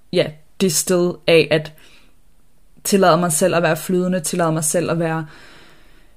ja, det sted af, at tillade mig selv at være flydende, tillade mig selv at være